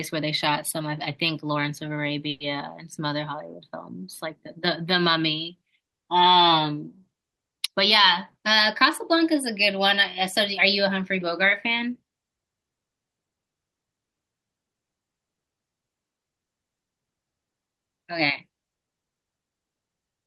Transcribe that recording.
where they shot some, I, I think, Lawrence of Arabia and some other Hollywood films like the the, the Mummy. Um, but yeah, uh, Casablanca is a good one. I, so, are you a Humphrey Bogart fan? Okay.